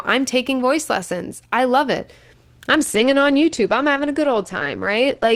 I'm taking voice lessons. I love it. I'm singing on YouTube. I'm having a good old time, right?